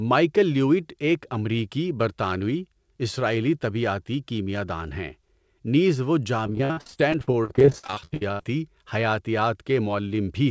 Michael Levitt ایک امریکی، برطانوئی، اسرائیلی طبیعیاتی کیمیاء دان ہیں، نیز وہ جامعہ سٹینڈفورڈ کے ساختیاتی حیاتیات کے معلم بھی